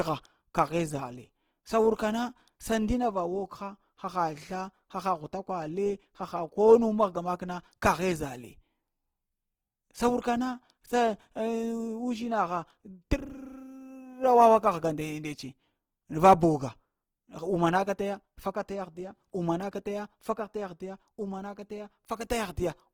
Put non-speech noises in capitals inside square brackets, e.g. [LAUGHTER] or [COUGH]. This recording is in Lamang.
kaghe zale sa wurka na, sa bndina va wug gha haha sla, haha ghtakwale, haha ko nu mahga mak na kaghe zale. Sa wurka na sa a [HESITATION] uh uzhina ha tərrr ah wawa hga nde tse va boga wa wuma na ka taya, faka taya ah didya, wuma na ka taya faka taya ahdiya, wuma na ka taya faka taya ahdiya,